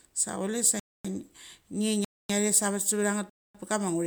A sa chule nge ngia se savet sa va nget. Pakama